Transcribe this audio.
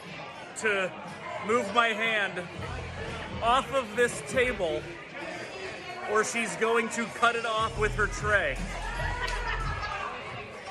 to move my hand off of this table or she's going to cut it off with her tray.